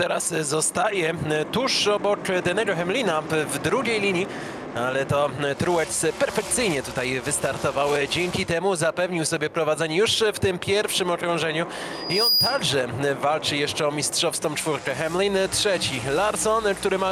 teraz zostaje tuż obok Denego Hemlina w drugiej linii ale to e, Truex perfekcyjnie tutaj wystartował. Dzięki temu zapewnił sobie prowadzenie już w tym pierwszym okrążeniu i on także walczy jeszcze o mistrzowską czwórkę. Hamlin trzeci, Larson, który ma